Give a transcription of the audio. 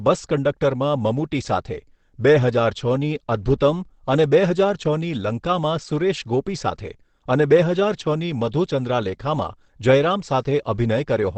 'બસ કન્ડક્ટર'માં મમૂટી સાથે, બે હજાર છની 'અદ્ભૂતમ' અને બે હજાર છની 'લંકા' માં સુરેશ ગોપી સાથે અને બે હજાર છની મધુચંદ્રાલેખામાં જયરામ સાથે અભિનય કર્યો